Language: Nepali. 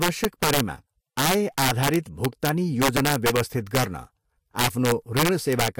आवश्यक परेमा, आयआधारित भुक्तानी योजना व्यवस्थित गर्न आफ्नो ऋण